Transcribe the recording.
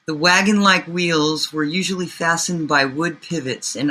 The wagon-like wheels were usually fastened by wood pivots and